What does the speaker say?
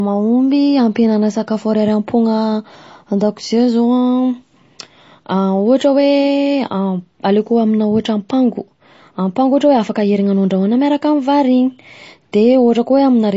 mahomby hampihenana sakafo ariariam-poagna an-dakozia zao an, ohatra hoe:alaiko aminà ohatra ampango, ampango ohatra hoe afaka aherina anao andrahoina miaraka amin'ny vary iny, de ohatra koa hoe aminà